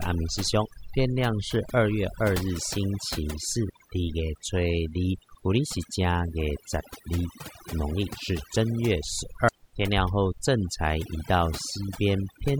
阿明师兄。天亮是二月二日，星期四，第二初二，古历是正月十二。农历是正月十二。天亮后，正财移到西边，偏